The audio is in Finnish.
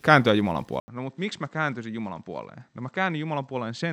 kääntyä Jumalan puoleen. No mutta miksi mä kääntyisin Jumalan puoleen? No mä käännyn Jumalan puoleen sen